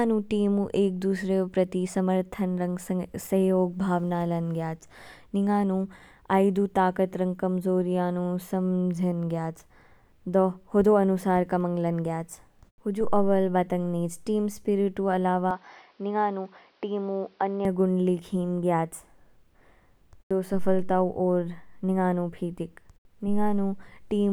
नु टीमू एक दूसरे ऊ प्रति समर्थन रौंग सहयोग भावना लान ज्ञाच। निंगा नु आइदु ताकत रोंग कमजोरी पोंग समजेन ज्ञाच, दो होदो अनुसार कामोंग लान ज्ञाच। हुजु ओबोल बातोंग नीज, टीम स्पिरिटु अलावा निंगा नु टीमू अन्य गुण ली खीम ज्ञाच। सफलताऊ ओर निंगा नू फिलोक, निंगा नू टीमू